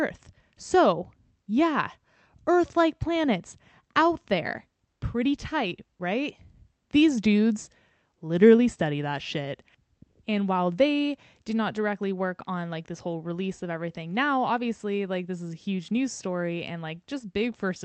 Earth. So, yeah, Earth like planets out there. Pretty tight, right? These dudes literally study that shit. And while they did not directly work on like this whole release of everything now, obviously, like this is a huge news story and like just big for